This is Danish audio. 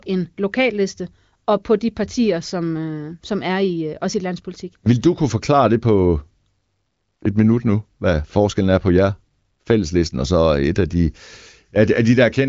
en lokalliste og på de partier, som, øh, som er i øh, også i landspolitik. Vil du kunne forklare det på et minut nu, hvad forskellen er på jer fælleslisten, og så et af de, af, de der kendte